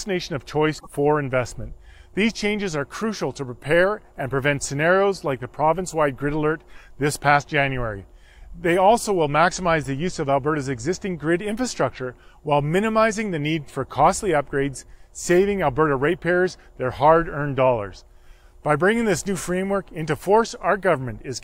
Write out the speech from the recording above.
destination of choice for investment. These changes are crucial to prepare and prevent scenarios like the province-wide grid alert this past January. They also will maximize the use of Alberta's existing grid infrastructure while minimizing the need for costly upgrades, saving Alberta ratepayers their hard-earned dollars. By bringing this new framework into force, our government is